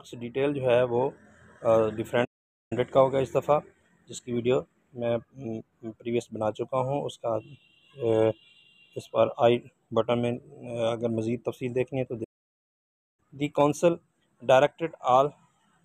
detail جو ہے وہ ڈفرینٹ ہنڈریڈ کا ہوگا اس دفعہ جس کی ویڈیو میں پریویس بنا چکا ہوں اس کا اس پر آئی بٹن میں اگر مزید تفصیل دیکھنی ہے تو دے دی کونسل ڈائریکٹڈ آل